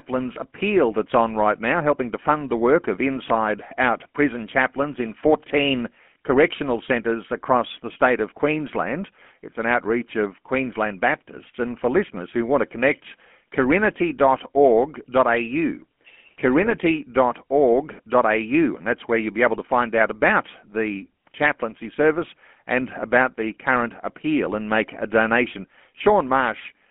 Chaplains Appeal that's on right now, helping to fund the work of inside out prison chaplains in 14 correctional centres across the state of Queensland. It's an outreach of Queensland Baptists. And for listeners who want to connect, Carinity.org.au, Carinity.org.au, and that's where you'll be able to find out about the chaplaincy service and about the current appeal and make a donation. Sean Marsh